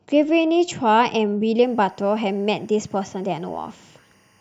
Genevieve Chua and William Butter has met this person that I know of